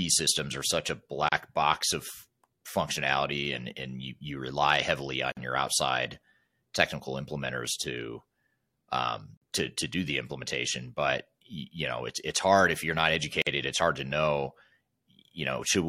systems are such a black box of functionality and and you, you rely heavily on your outside technical implementers to um, to to do the implementation but you know it's it's hard if you're not educated it's hard to know you know should